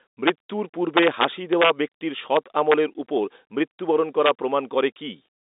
মৃত্যুর পূর্বে হাসি দেওয়া ব্যক্তির সৎআমলের উপর মৃত্যুবরণ করা প্রমান করে কি